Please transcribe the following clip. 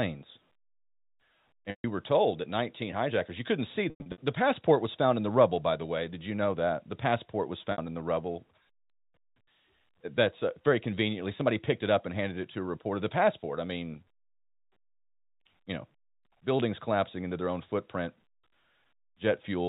planes. And we were told that 19 hijackers, you couldn't see them. The, the passport was found in the rubble, by the way. Did you know that? The passport was found in the rubble that's uh, very conveniently somebody picked it up and handed it to a reporter. The passport, I mean, you know, buildings collapsing into their own footprint, jet fuel